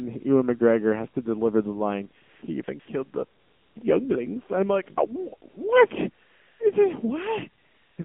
Ewan McGregor has to deliver the line, he even killed the younglings. I'm like, oh, what? Is it what?